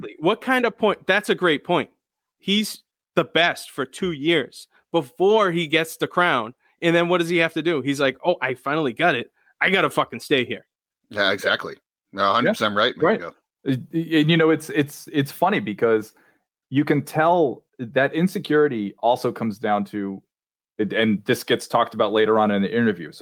What kind of point? That's a great point. He's the best for two years before he gets the crown. And then what does he have to do? He's like, oh, I finally got it. I got to fucking stay here. Yeah, exactly. No, 100% yeah. right. Right. Uh, and you know, it's, it's, it's funny because you can tell that insecurity also comes down to and this gets talked about later on in the interview. So